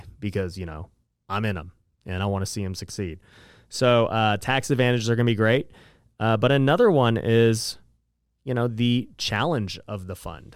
because, you know, I'm in them and I want to see them succeed. So uh, tax advantages are going to be great. Uh, but another one is, you know, the challenge of the fund.